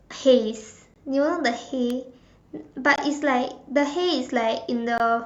hays you know the hay but it's like the hay is like in the